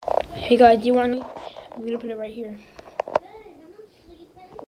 Hey guys, do you want to movie? I'm going to put it right here.